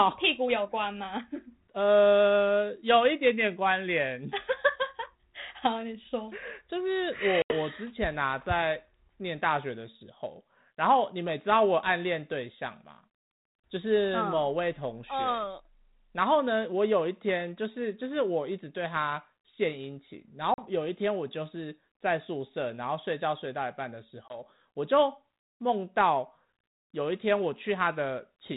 屁股有关吗？呃，有一点点关联。好，你说，就是我，我之前呐，在念大学的时候，然后你也知道我暗恋对象吗？就是某位同学，然后呢，我有一天就是就是我一直对他献殷勤，然后有一天我就是在宿舍，然后睡觉睡到一半的时候，我就梦到有一天我去他的寝